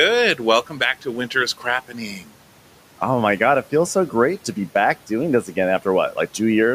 Good. Welcome back to Winter is Crappening. Oh my God, it feels so great to be back doing this again after what, like two years,